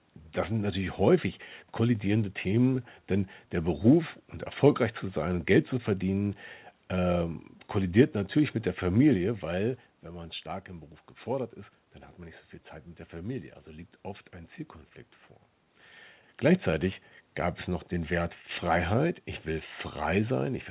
Das sind natürlich häufig kollidierende Themen, denn der Beruf und erfolgreich zu sein und Geld zu verdienen, ähm, kollidiert natürlich mit der Familie, weil wenn man stark im Beruf gefordert ist, dann hat man nicht so viel Zeit mit der Familie. Also liegt oft ein Zielkonflikt vor. Gleichzeitig gab es noch den Wert Freiheit. Ich will frei sein, ich